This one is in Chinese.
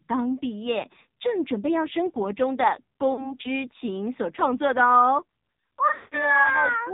刚毕业，正准备要升国中的公之晴所创作的哦。哇，好